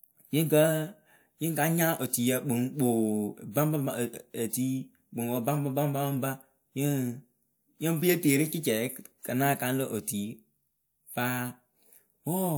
Yɨŋ kǝ yɨŋ ka nya otuyǝ kpǝŋkpoo baŋbaba otui kpǝŋwǝ baŋbabaŋbababa yɨŋ yɨŋ fɨ ye teeri cɩcɛɛ ya náa kaŋ lǝ otui paa wǝ́